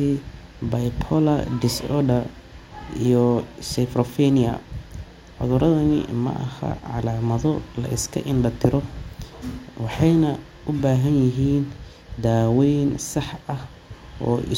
bipolar disorder, iyo schizophrenia. Cudurradani ma aha calaamado la iska indho-tiro karo, waxayna u baahan yihiin daaweyn sax ah oo